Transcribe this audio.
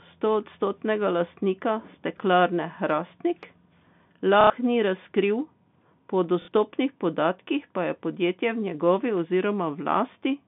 stoodstotnega lastnika Steklarne Hrastnik, Lah ni razkril, po dostopnih podatkih pa je podjetje v njegovi oziroma v lasti